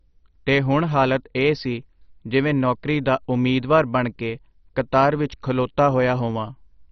ਤੇ ਹੁਣ ਹਾਲਤ ਇਹ ਸੀ, ਜਿਵੇਂ ਨੌਕਰੀ ਦਾ ਉਮੀਦਵਾਰ ਬਣ ਕੇ ਕਤਾਰ ਵਿਚ ਖਲੋਤਾ ਹੋਇਆ ਹੋਵਾਂ.